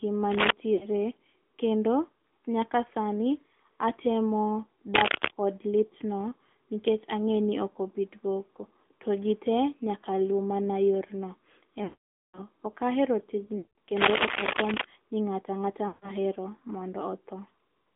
ngima nitiere kendo nyaka sani atemo dak kod litno nikech ang'e ni ok obi duogo. To jii te nyaka luw mana yor no . ok ahero tijni kendo ok agomb ni ng'ata ng'ata mahero mondo otho.